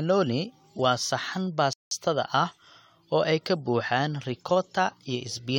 Cannelloni waa saxan baastada ah oo ay ka buuxaan ricotta iyo